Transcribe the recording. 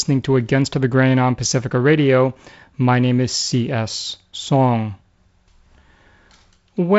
listening to Against the Grain on Pacifica Radio. My name is C.S. Song.